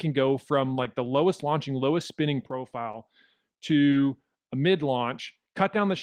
can go from like the lowest launching, lowest spinning profile to a mid launch, cut down the